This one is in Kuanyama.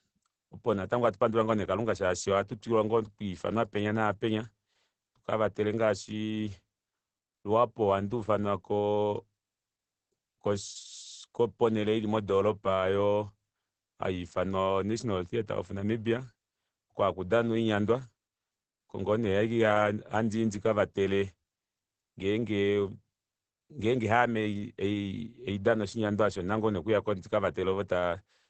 aopo natango ohatu pandula ngoo nee kalunga shaashi ohatu dulu ngoo okwiifanwa penya naapenya tuka vatele ngaashi luhapu ohanduufanwa ponele ili mo doropa oyo hayuufanwa national theatre of namibia okongo nee handii ndikavatele ngenge haame haidana oshinyandwa aasho ondina ngoo nee okuyako ndikavatele ovo taa